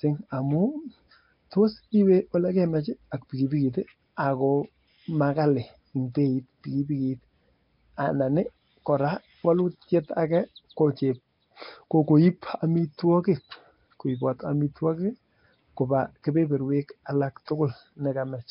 ako maghali pikipikit